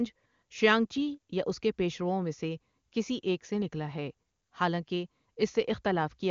xiangqi یا اس کے پیشروؤں میں سے کسی ایک سے نکلا ہے، حالانکہ اس سے اختلاف کیا